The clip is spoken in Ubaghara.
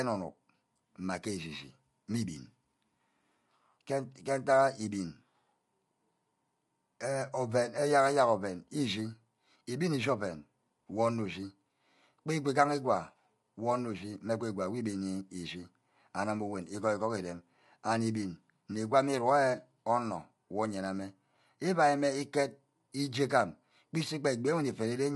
anug-nug, mma ke eshishi mme ebin, ke ntagha ebin oven, eyeck-yerk oven ushi,. ebin ushi-oven wor onor ushi, gba igwa egaha igwa wor onor ushi mme gba igwa wey ebin echi and oven igor-igor urem and ebin nugwam. iroi onor wu yarachame iveu mme iket je gam ishi-gba egbi wor nne vene rene